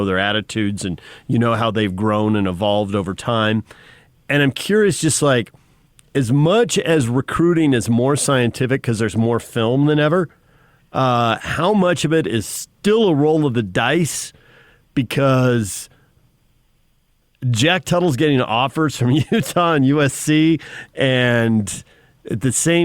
their attitudes and you know how they've grown and evolved over time. And I'm curious, just like as much as recruiting is more scientific because there's more film than ever, uh, how much of it is still a roll of the dice because Jack Tuttle's getting offers from Utah and USC, and at the same